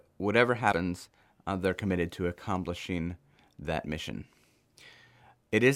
whatever happens, uh, they're committed to accomplishing that mission. It is